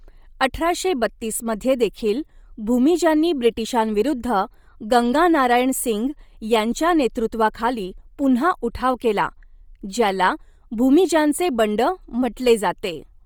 अठराशे बत्तीस मध्ये देखील भूमिजांनी ब्रिटिशांविरुद्ध गंगानारायण सिंग यांच्या नेतृत्वाखाली पुन्हा उठाव केला, ज्याला भूमिजांचे बंड म्हटले जाते.